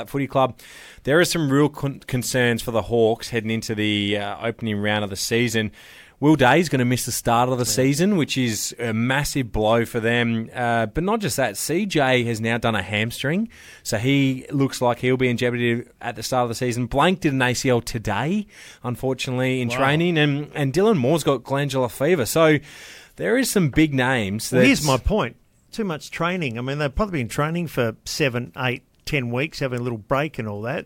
that footy club. There are some real con- concerns for the Hawks heading into the uh, opening round of the season. Will Day is going to miss the start of the season, which is a massive blow for them. Uh, but not just that, CJ has now done a hamstring, so he looks like he'll be in jeopardy at the start of the season. Blank did an ACL today, unfortunately, in wow. training, and and Dylan Moore's got glandular fever. So there is some big names. Well, here's my point: too much training. I mean, they've probably been training for seven, eight, ten weeks, having a little break and all that.